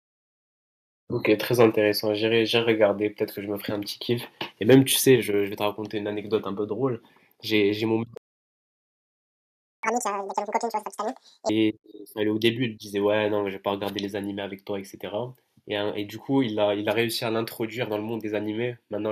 Ok, très intéressant. J'irai, j'irai regarder. Peut-être que je me ferai un petit kiff. Et même, tu sais, je, je vais te raconter une anecdote un peu drôle. J'ai, j'ai mon meilleur ami qui a, bah, qui a donc une copine, tu vois, c'est sa petite amie. Et elle, au début, elle disait, ouais, non, je vais pas regarder les animés avec toi, etc. Et, hein, et du coup, il a, il a réussi à l'introduire dans le monde des animés. Maintenant,